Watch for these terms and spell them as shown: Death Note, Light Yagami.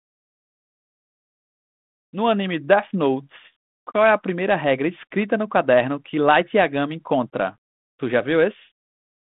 No anime Death Note, qual é a primeira regra escrita no caderno que Light Yagami encontra? Tu já viu esse?